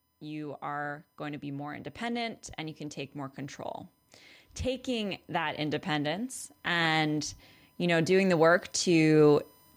you are going to be more independent and you can take more control. Taking that independence and you know doing the work to